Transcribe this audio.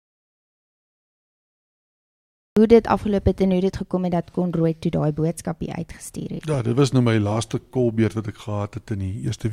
hoe dit afgeloop het en hoe dit gekom het dat Konrooi toe daai boodskapie uitgestuur het. Ja, dit was nou my laaste kolbeerd wat ek gehad het in die eerste